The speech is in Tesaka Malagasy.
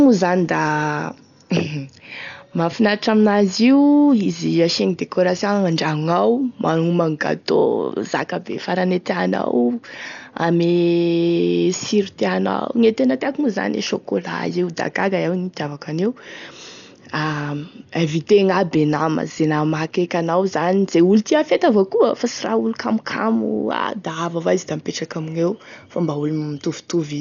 moa zany da mahafinaritra amin'azy io izy asiagny décoration gn'andragno gnao, magnomagny gâtreau zakabe farany e tianao ame siro tianao, gne tena tiako moa zany e chocolat io da gaga iaho ino itiavako an'io, invitegny aby e nama, ze nama akaiky anao zany, ze olo tia fety avao koa fa sy raha olo kamokamo a da avy avao izy a mipetraky amigneo fa mba olo mitovitovy